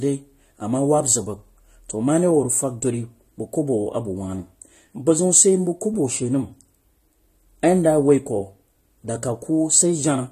sidri more wuh a rag fag dori bag kebo a bag wah namo mpar zjun sidyei maa kobo she nəm daka ki sai jenah bəg wuh